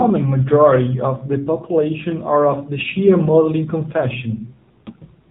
majority of the population are of the Shia Muslim confession.